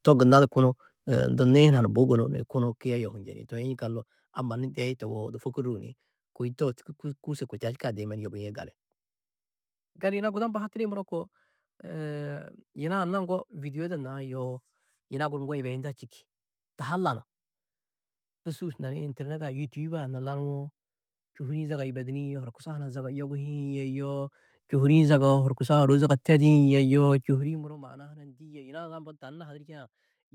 To gunna du kunu ndunii hunã ni bui gunú, kunu kiye yohu njeni. Toi yiŋgaldu a mannu ndei tohoo odu fôkoruũ ni kôi to kû- kûrse kôi taa čûkã daiman yobĩe gali. Gali yina guda mbo hatirĩ muro koo yina anna ŋgo vîdioda naa yoo yina guru ŋgo yibeyinda čîki taa ha lanu. Du sûus nani internad-ã yûtuyub-ã na lanũwo, čôhuri-ĩ zaga yibedinĩ yê hurkusa hunã zaga yoguhĩ yê yoo čôhuri-ĩ zaga hurkusa ôro zaga tedĩ yê yoo čôhuri-ĩ muro maana hunã ndî yê. Yina ada mbo tani nahadirî tîyiã